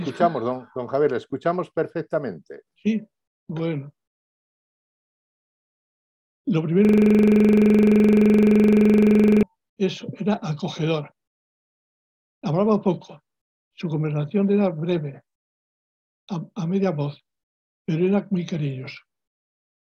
escuchamos, don, don Javier, le escuchamos perfectamente. Sí, bueno. Lo primero eso, era acogedor. Hablaba poco, su conversación era breve, a media voz, pero era muy cariñoso